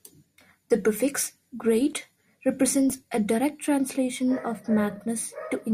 The prefix "great-" represents a direct translation of "magnus" to